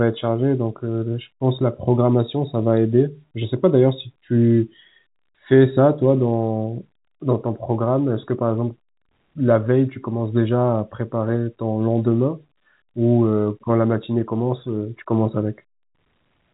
être chargée, donc euh, je pense la programmation, ça va aider. Je sais pas d'ailleurs si tu fais ça, toi, dans, dans ton programme, est-ce que, par exemple, la veille, tu commences déjà à préparer ton lendemain, ou euh, quand la matinée commence, euh, tu commences avec?